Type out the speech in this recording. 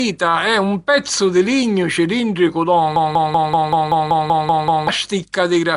matita è un pezzu di lignu cilìndricu longu, sticca di